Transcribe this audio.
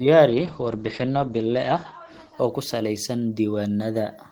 Diyaari warbixinno bille ah oo ku salaysan diiwaannada.